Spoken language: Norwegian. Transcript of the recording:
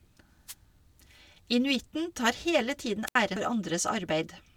Inuitten tar hele tiden æren for andres arbeid.